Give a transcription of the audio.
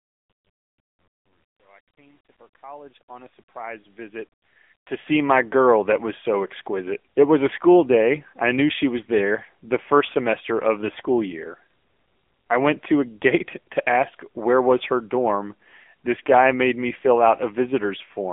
gets really interesting in our story. So I came to her college on a surprise visit to see my girl that was so exquisite. It was a school day. I knew she was there, the first semester of the school year. I went to a gate to ask where was her dorm this guy made me fill out a visitor's form.